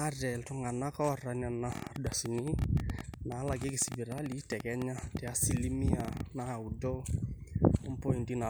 iltung'anak oota nena ardasini naalakieki sipitali te kenya te asilimia naaudo ompointi